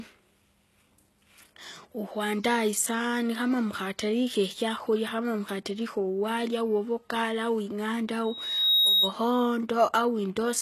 Ukwandaa isahani, kama mukaterike ikyakurya, kama mukaterike uwari au uvugare, au ing'ande au uvuhondo, au indosa